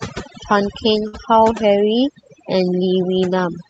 Chan Keng Howe Harry and Lee Wee Nam